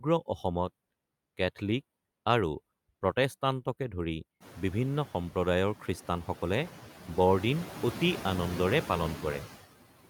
অসমত কেথলিক আৰু প্ৰটেস্টাণ্টকে ধৰি বিভিন্ন সম্প্ৰদায়ৰ খ্ৰীষ্টানসকলে বৰদিন অতি আনন্দেৰে পালন কৰে।